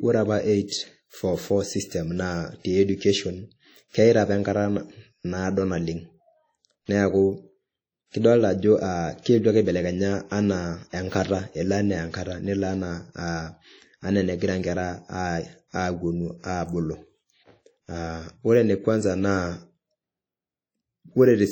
ore apa 8-4-4 system te education naa keyaita opa enkata naado naleng. Neeku kidolita ajo keetu ake aibelekenya enaa enkata, nelo enaa enegira inkera apwonu. Ore ene kwanza naa ore te